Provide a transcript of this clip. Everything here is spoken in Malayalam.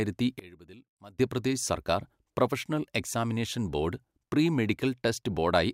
തൊള്ളായിരത്തി എഴുപതിൽ മധ്യപ്രദേശ് സർക്കാർ professional examination board pre medical test ബോർഡായി